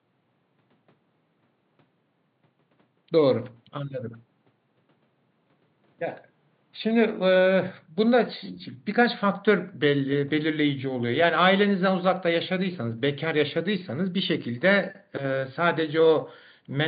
doğru. Anladım. Ya, şimdi e, bunda ç- ç- birkaç faktör belli, belirleyici oluyor. Yani ailenizden uzakta yaşadıysanız, bekar yaşadıysanız bir şekilde e, sadece o